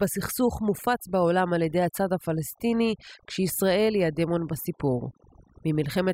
בסכסוך מופץ בעולם על ידי הצד הפלסטיני, כשישראל היא הדמון בסיפור. ממלחמת